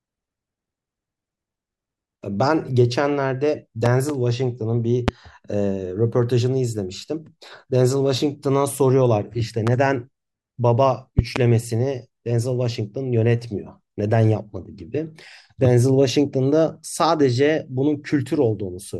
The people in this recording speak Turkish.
Ben geçenlerde Denzel Washington'ın bir e, röportajını izlemiştim. Denzel Washington'a soruyorlar işte neden baba üçlemesini Denzel Washington yönetmiyor? Neden yapmadı gibi. Denzel Washington da sadece bunun kültür olduğunu